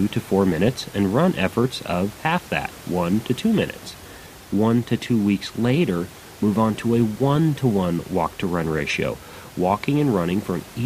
to four minutes and run efforts of half that, one to two minutes one to two weeks later, move on to a one to one walk to run ratio, walking and running for an